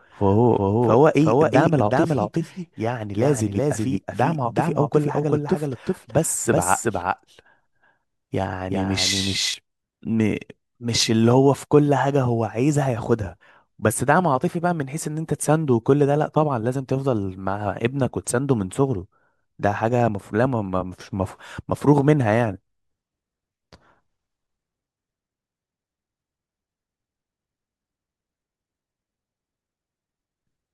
فهو فهو إيه الدعم العاطفي يعني لازم يبقى فيه دعم عاطفي أو كل حاجة للطفل بس بعقل يعني مش م... مش اللي هو في كل حاجة هو عايزها هياخدها بس دعم عاطفي بقى من حيث ان انت تسنده وكل ده لا طبعا لازم تفضل مع ابنك وتسنده من صغره ده حاجة مف... لا ما- ما- مش مف... مفروغ منها يعني